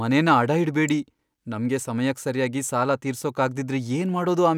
ಮನೆನ ಅಡ ಇಡ್ಬೇಡಿ. ನಮ್ಗೆ ಸಮಯಕ್ ಸರ್ಯಾಗಿ ಸಾಲ ತೀರ್ಸೋಕಾಗ್ದಿದ್ರೆ ಏನ್ಮಾಡೋದು